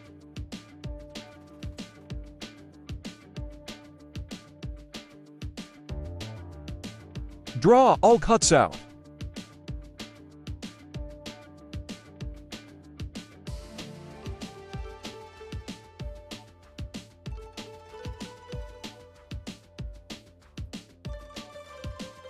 Draw all cuts out.